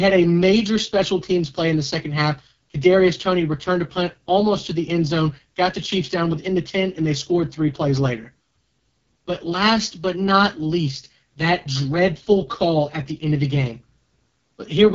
had a major special teams play in the second half. Kadarius Toney returned a punt almost to the end zone, got the Chiefs down within the 10, and they scored three plays later. But last but not least, that dreadful call at the end of the game. But here we